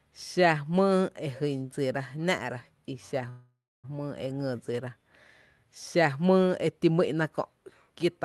xa jmýý e jyn dsira náá’ra, i xa jmýý ngý dsira, xá jmýý e ti’n mý’ná kö’ kí ta